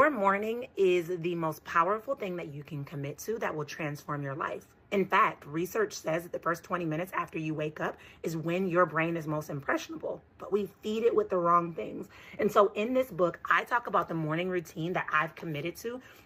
morning is the most powerful thing that you can commit to that will transform your life. In fact, research says that the first 20 minutes after you wake up is when your brain is most impressionable, but we feed it with the wrong things. And so in this book, I talk about the morning routine that I've committed to